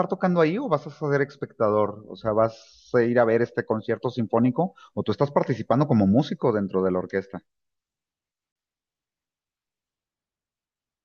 tocando ahí o vas a ser espectador? O sea, ¿vas a ir a ver este concierto sinfónico o tú estás participando como músico dentro de la orquesta?